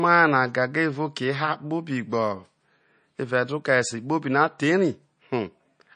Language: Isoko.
emahana gaga evao oke ehaa kpobi gbe evao edoka esekpobino athei ne itumag